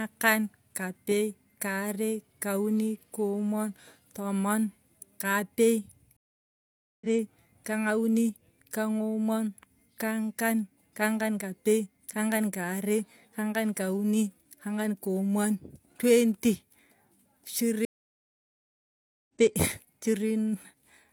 ng’akan, ng’akankapei, kaarei, kauni, koomuon, tomon, kaapei, kang’umuon, kang’akan, kang’akankapei, kang’akan kaarei, kang’akan kauni, kang’aka koomuon, twenty, ishirin, apei, ishirinapei